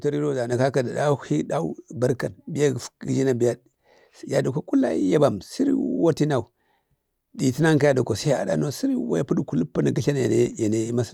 rəro dana Kaka da ɗahwi tinau barkan. Biye gəkfu na biya ya dukwa kuyayya bam. Siriwwa tinau. Ɗitənan ka ya dukwa sai aɗano, səriwwa. i pədkwa ləppa na gə tlana yane-yane